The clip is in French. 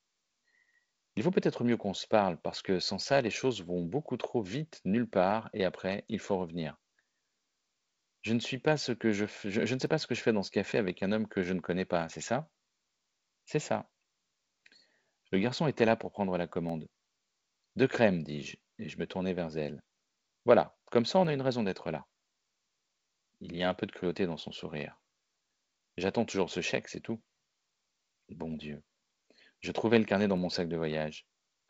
Il vaut peut-être mieux qu'on se parle, parce que sans ça, les choses vont beaucoup trop vite nulle part, et après, il faut revenir. Je ne suis pas ce que je, je, ne sais pas ce que je fais dans ce café avec un homme que je ne connais pas, c'est ça C'est ça. Le garçon était là pour prendre la commande. De crème, dis-je, et je me tournai vers elle. Voilà, comme ça on a une raison d'être là. Il y a un peu de cruauté dans son sourire. J'attends toujours ce chèque, c'est tout. Bon Dieu. Je trouvais le carnet dans mon sac de voyage.